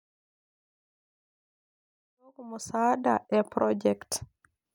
Kiyieu oltung'ani oisho iyiook musaada e project